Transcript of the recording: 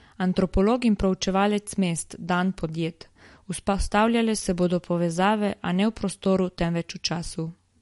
Antropolog in preučevalec mest Dan Podjed: "Vzpostavljale se bodo povezave, a ne v prostoru, temveč v času.